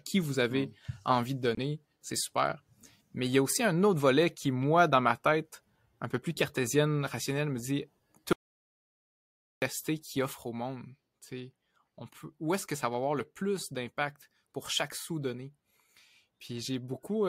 qui vous avez mm. envie de donner C'est super. Mais il y a aussi un autre volet qui, moi, dans ma tête, un peu plus cartésienne, rationnelle, me dit tout l'efficacité qu'il offre au monde. On où est-ce que ça va avoir le plus d'impact pour chaque sous donné? Puis j'ai beaucoup